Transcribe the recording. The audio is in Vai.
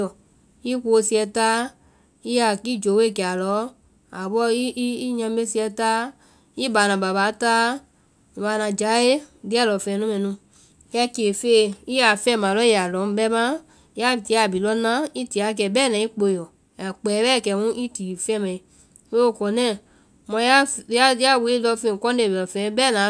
yɔ. I kpoosiɛ táa i ya- i jowoe kɛ alɔ, a bɔɔ nyambe siɛ táa, i báana bábaa táa. báana jae, lia lɔŋfeŋɛ nu mɛ nu. kɛ kéefee, i yaa fɛma lɔɔ i yaa lɔŋ bɛmaã, ya tie a bhii lɔŋ naa i ti wakɛ bɛna i kpoe yɔ, a kpɛɛ bɛɛ kɛmu i ti fɛmae. kɔnɛ́ɛ, mɔ ya ya woe i lɔŋfeŋ, kɔnde lɔŋfeŋɛ bɛna